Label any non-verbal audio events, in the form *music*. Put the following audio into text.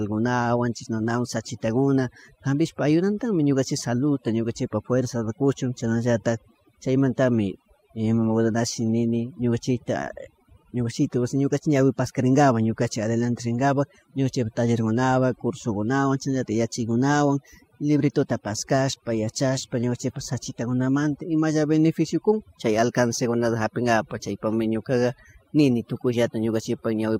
ancestralkunawan nawsachitakuna jampish ayudantakmi ñukanchikta saludta ñukanchikpak fuerza kuchun chasnallatak chaymantami ima huratashi nini ñukanchikta *hesitation* ñukanchik ñawipascarinkapak ñukanchik adelante rincapak ñucunchik tallerkunawan cursukunawan chashanalaltik yachaykunawan libretuta pashkashpa yachashpa ñukunchukpak sachitamanta imalla beneficio kun chay alcancekunata japinbapak chaypakmi ñukaka nini tukullata ñukanchikpak ñawi